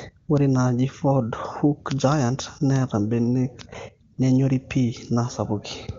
ore inanaji ford hook giant neeta mbenek naanyorri pii naa sapukin